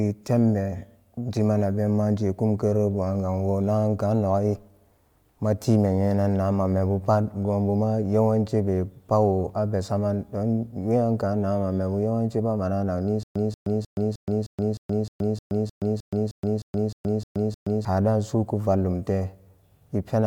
temme i je kum kerere ran baan nwo nagan karan noga time nyenanna man me buran ma yewanci wobu abesama wenyankaan yawanci ma mana nagnisariga ka daan suku vallumte i poenan